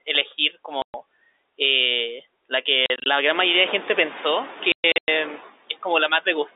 elegir como eh, la que la gran mayoría de gente pensó que es como la más